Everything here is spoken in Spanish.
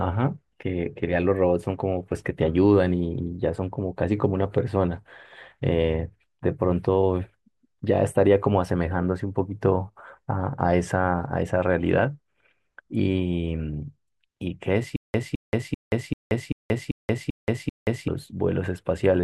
ajá. Que, que ya los robots son como pues que te ayudan y ya son como casi como una persona eh, de pronto ya estaría como asemejándose un poquito a, a esa, a esa realidad. Y, y que si los vuelos espaciales,